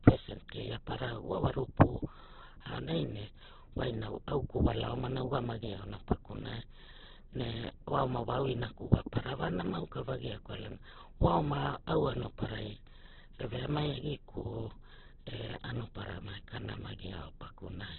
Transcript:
present keia para ugua wa wa rupa aunai ne wa ina au geku wala ugamagi aona pakurai ne wa ona au inak wa paravanama auka vagi kwalana wa oma au anoparai e veamai agiku o e anopara maekana auna gia o pakunai.